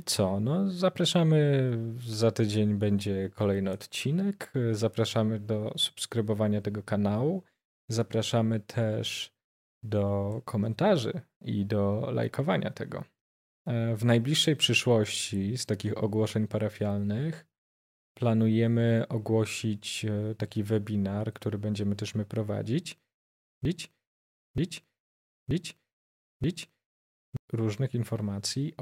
co? No, zapraszamy. Za tydzień będzie kolejny odcinek. Zapraszamy do subskrybowania tego kanału. Zapraszamy też do komentarzy i do lajkowania tego. E, w najbliższej przyszłości z takich ogłoszeń parafialnych planujemy ogłosić e, taki webinar, który będziemy też my prowadzić. różnych informacji